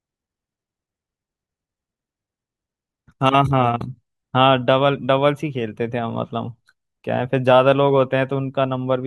हाँ हाँ हाँ डबल डबल्स ही खेलते थे हम मतलब क्या है फिर ज्यादा लोग होते हैं तो उनका नंबर भी